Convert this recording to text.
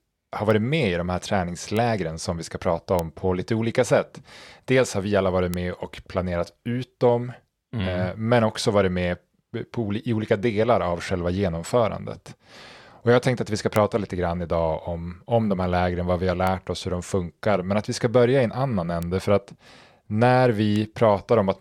har varit med i de här träningslägren som vi ska prata om på lite olika sätt. Dels har vi alla varit med och planerat ut dem, mm. Eh, men också varit med på, i olika delar av själva genomförandet. Och jag tänkte att vi ska prata lite grann idag om, om de här lägren, vad vi har lärt oss, hur de funkar. Men att vi ska börja i en annan ände för att när vi pratar om att